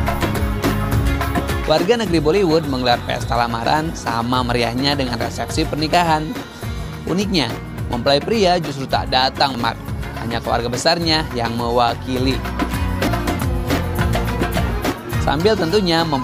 Warga negeri Bollywood menggelar pesta lamaran sama meriahnya dengan resepsi pernikahan. Uniknya, mempelai pria justru tak datang melamar, hanya keluarga besarnya yang mewakili. Sambil tentunya membawa